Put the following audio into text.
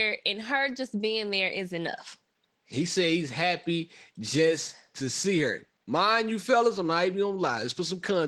and her just being there is enough. He said he's happy just to see her. Mind you, fellas, I'm not even gonna lie. Let's put some